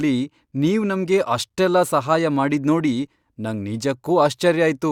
ನೀವ್ ನಮ್ಗೆ ಅಷ್ಟೆಲ್ಲ ಸಹಾಯ ಮಾಡಿದ್ನೋಡಿ ನಂಗ್ ನಿಜಕ್ಕೂ ಆಶ್ಚರ್ಯ ಆಯ್ತು.